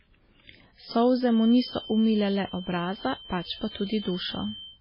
Solze mu niso umile le obraza, pač pa tudi dušo.